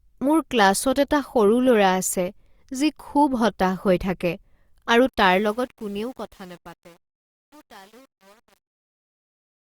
মোৰ ক্লাছত এটা সৰু ল'ৰা আছে যি খুব হতাশ হৈ থাকে আৰু তাৰ লগত কোনেও কথা নাপাতে। মোৰ তালৈ বৰ বেয়া লাগে।